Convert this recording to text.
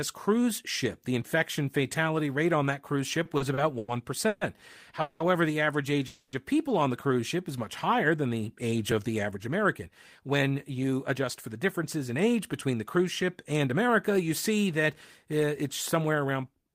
cruise ship. The infection fatality rate on that cruise ship was about 1%. However, the average age of people on the cruise ship is much higher than the age of the average American. When you adjust for the differences in age between the cruise ship and America, you see that uh, it's somewhere around